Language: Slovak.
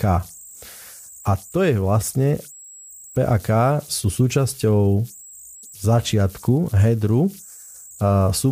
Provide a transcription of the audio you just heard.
A to je vlastne P a K sú súčasťou začiatku headru e,